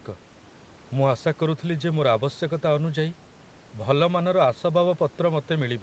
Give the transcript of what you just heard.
ମୁଁ ଆଶା କରୁଥିଲି ଯେ ମୋର ଆବଶ୍ୟକତା ଅନୁଯାୟୀ ଭଲ ମାନର ଆସବାବପତ୍ର ମୋତେ ମିଳିବ,